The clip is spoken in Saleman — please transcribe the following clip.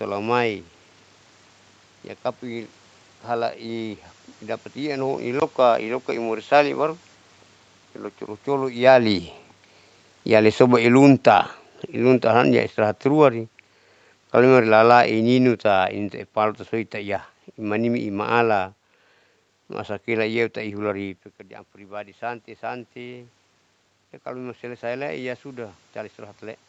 ilopumai iyan kapu halai dapati iian houn, iloka imorisali baru lucolocolo iali iyaliso baru ilunta ilunta ahan iaistrahat luati kalomemang irala ininu ininu epalu tausoita iyah imanimi imaalan masakira iyeuta ihurai pekerjaan pribadi sante sante ya kalomemang selesaile iyasudah cale istirahatle.